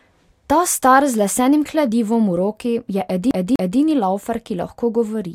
Ta star z lesenim kladivom v roki je edini laufar, ki lahko govori.